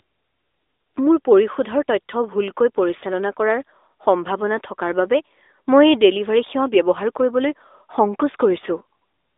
মোৰ পৰিশোধৰ তথ্য ভুলকৈ পৰিচালনা কৰাৰ সম্ভাৱনা থকাৰ বাবে মই এই ডেলিভাৰী সেৱা ব্যৱহাৰ কৰিবলৈ সংকোচ কৰিছোঁ।